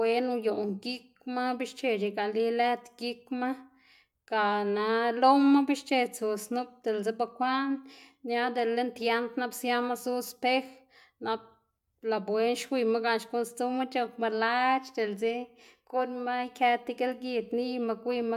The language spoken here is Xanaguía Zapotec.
wen uyoꞌn gikma, bi xchec̲h̲e igali lëd gikma gan loma be xche tsu snup diꞌltse bukwaꞌn ya dela lën tiend nap siama zu spej nap labuen xwiyma gan xkuꞌn sdzuma c̲h̲okma lac̲h̲ diꞌltse guꞌnnma ikë ti gilgid niyma gwiyma